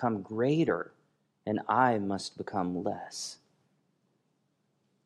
become greater and I must become less.